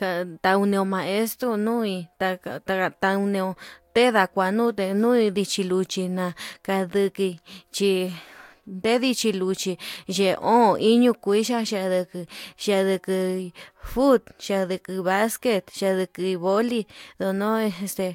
kandanui maestro nui taka taunion, tenda kuanuti nui ndichi luchi na'a andukui chí ndedi chikuchi ndeon iño kuixhia cha'a ndukuu yanduku fut, chaduku basquet xhandukui boli ndonoi este